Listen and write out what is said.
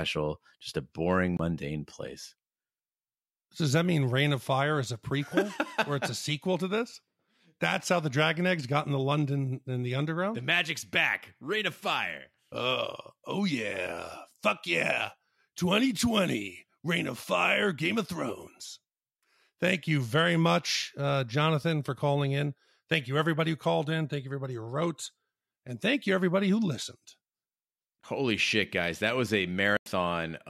special, just a boring, mundane place. So does that mean Reign of Fire is a prequel or it's a sequel to this? That's how the Dragon Eggs got into London and the underground? The magic's back. Reign of Fire. Oh, oh yeah. Fuck yeah. 2020. Reign of Fire, Game of Thrones. Thank you very much, uh, Jonathan, for calling in. Thank you, everybody who called in. Thank you, everybody who wrote. And thank you, everybody who listened. Holy shit, guys. That was a marathon